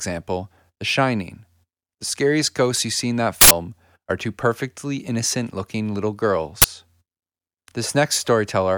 example, The Shining. The scariest ghosts you see in that film are two perfectly innocent looking little girls. This next storyteller